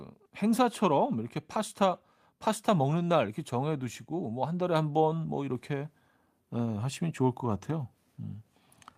행사처럼 이렇게 파스타, 파스타 먹는 날 이렇게 정해두시고, 뭐, 한 달에 한 번, 뭐, 이렇게 네, 하시면 좋을 것 같아요. 음.